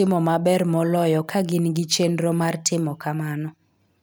timo maber moloyo ka gin gi chenro mar timo kamano.